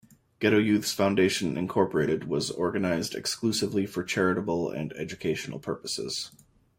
Ghetto Youths Foundation, Incorporated was organized exclusively for charitable and educational purposes.